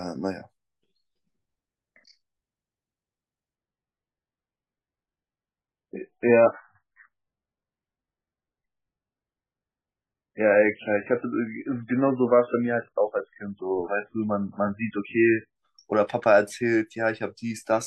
naja. Ja. Ja, ey, klar. Ich hatte, ist, genau so war es bei mir halt auch als Kind. So, weißt du, man, man sieht, okay, oder Papa erzählt, ja, ich habe dies, das